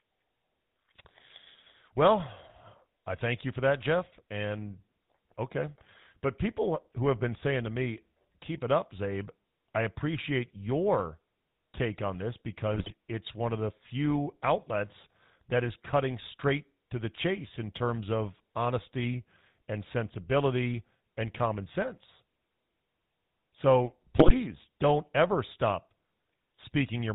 Well, I thank you for that, Jeff. And okay. But people who have been saying to me, keep it up, Zabe, I appreciate your take on this because it's one of the few outlets that is cutting straight to the chase in terms of honesty and sensibility and common sense. So please don't ever stop speaking your